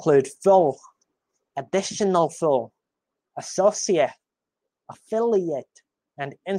include full, additional full, associate, affiliate and